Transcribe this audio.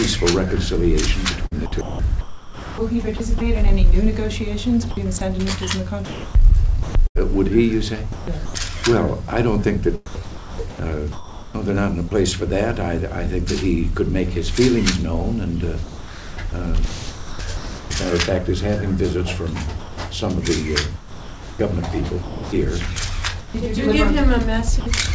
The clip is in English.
peaceful reconciliation between the two. Will he participate in any new negotiations between the Sandinistas and the Contras? Uh, would he, you say? Yes well, I don't think that, uh, no, they're not in the place for that. I, I think that he could make his feelings known, and uh, uh, as a matter of fact, is having visits from some of the uh, government people here. Did you give him a message?